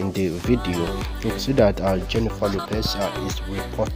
in the video you can see that uh, Jennifer Lopez uh, is reportedly